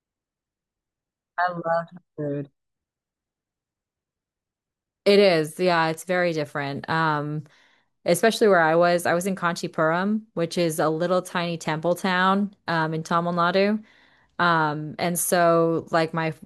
I love Thai food. It is, yeah, it's very different. Um, especially where I was. I was in Kanchipuram, which is a little tiny temple town um, in Tamil Nadu. Um, and so, like, my